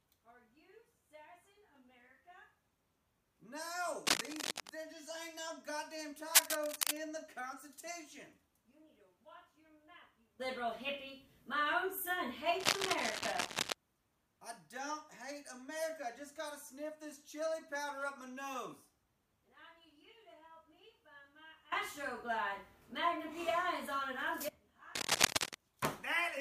No! These, there just ain't no goddamn tacos in the Constitution! You need to watch your mouth, you liberal hippie! My own son hates America! I don't hate America! I just gotta sniff this chili powder up my nose! And I need you to help me find my Astroglide! Magnum PI is on and I'm getting hot! That